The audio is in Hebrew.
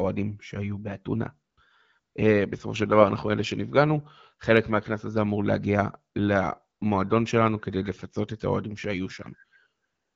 לאוהדים שהיו באתונה. אה, בסופו של דבר אנחנו אלה שנפגענו, חלק מהקנס הזה אמור להגיע למועדון שלנו כדי לפצות את האוהדים שהיו שם.